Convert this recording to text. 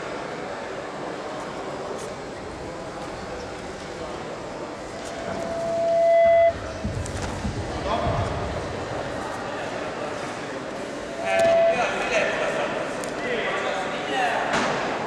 えー、とペア